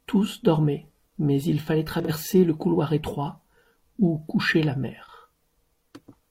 Tous dormaient, mais il fallait traverser le couloir étroit, où couchait la mère.